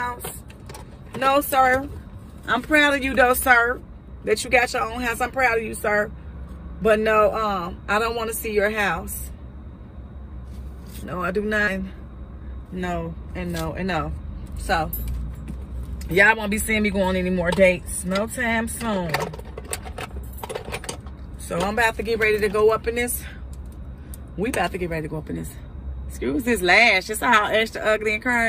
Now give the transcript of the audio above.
house?" No, sir. I'm proud of you though, sir, that you got your own house. I'm proud of you, sir. But no, um, I don't want to see your house. No, I do not. And no, and no, and no. So, y'all won't be seeing me go on any more dates. No time soon. So, I'm about to get ready to go up in this. We about to get ready to go up in this. Excuse this lash. It's all extra ugly and